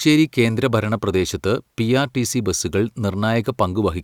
പുതുച്ചേരി കേന്ദ്രഭരണ പ്രദേശത്ത് പിആർടിസി ബസുകൾ നിർണായക പങ്ക്